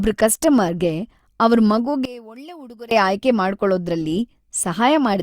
ಒಬ್ರು ಕಸ್ಟಮರ್‌‌ಗೆ ಅವ್ರ್ ಮಗುಗೆ ಒಳ್ಳೆ ಉಡುಗೊರೆ ಆಯ್ಕೆ ಮಾಡ್ಕೊಳೋದ್ರಲ್ಲಿ ಸಹಾಯ ಮಾಡ್ದೆ.